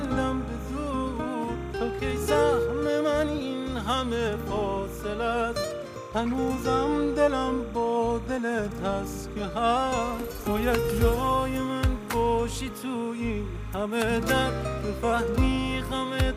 خندم بزو تو که زخم من این همه فاصل است هنوزم دلم با دلت هست که هست باید جای من باشی تو این همه در بفهمی غم